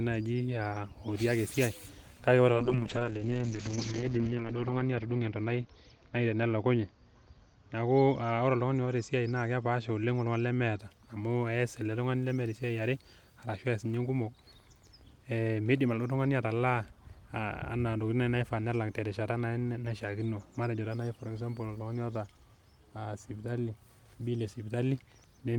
naaji otiake esiai, kake Kore taa olmushara lenye meidim ninye oladuo tung'ani atudung'o entanai naib tenelakunye. Neaku ore oltung'ani oata esiai naa ekepaasha oleng' oltung'ani lemeata, amu eas elde tung'ani lemeata esiai e are ashu was ninye inkumok meidim oladuo tung'ani atalaa intokitin kumok naishaa duo nelaki naishaakino, matejo taa naji for example oltung'ani oata sipitali, bill e sipitali,